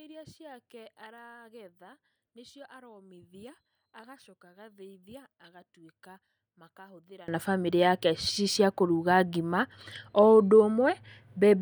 iria ciake aragetha, nĩcio aromithia, agacoka agathĩithia, agatwĩka makahũthĩra na bamĩrĩ yake ci cia kúruga ngima, o ũndũ ũmwe, mbembe